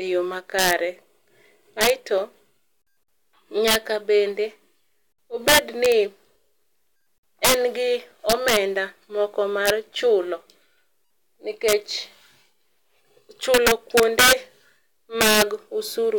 e yo makare. aito nyaka bed obed ni en gi omenda moko mar chulo nikech chulo kuonde mag osuru